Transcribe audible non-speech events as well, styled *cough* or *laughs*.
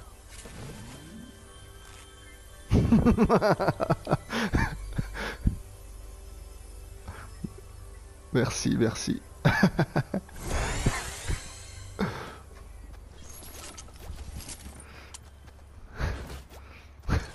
*laughs* Merci, merci. *laughs*